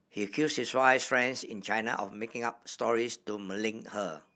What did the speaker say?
he accuse his wife friends in China of making up stories to malign her